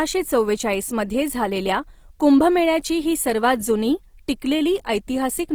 सहाशे चव्वेचाळीस मध्ये झालेल्या कुंभमेळ्याची ही सर्वात जुनी टिकलेली ऐतिहासिक